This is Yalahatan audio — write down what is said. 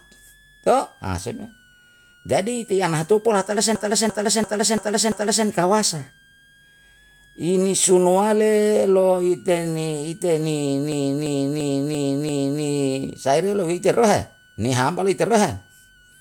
to? Jadi tiye ana haupu lahatala sa ni kawasa. Inisunuwale, lo ite ni ite ni ni saire lohite lo he ni hamba lohite rohe